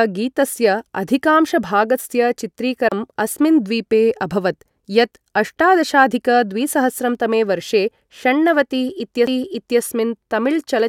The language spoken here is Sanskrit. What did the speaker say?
गीतस्य अधिकांशभागस्य चित्रीकरणं अस्मिन् द्वीपे अभवत्, यत् अष्टादशाधिक द्विसहस्रं तमे वर्षे 'षण्णवति इत्यस्मिन् तमिलचलच्चित्रे